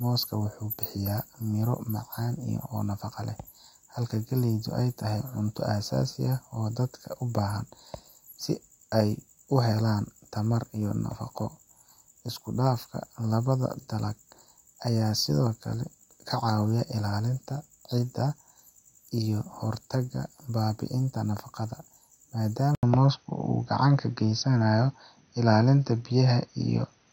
Mooska wuxuu bixiyaa miro macaan iyo nafaqo leh, halka galleydu ay tahay cunto aasaasi ah oo dadka u baahan yihiin si ay u helaan tamar iyo nafaqo. Isku dhafka labada dalag ayaa sidoo kale ka caawiya ilaalinta ciidda iyo ka hortagga baabi'inta nafaqada, maadaama mooska uu gacan ka geysanayo ilaalinta biyaha iyo